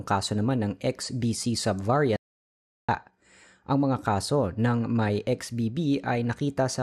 kaso naman ng XBC subvariant naitala. Ang mga kaso ng may XBB ay nakita sa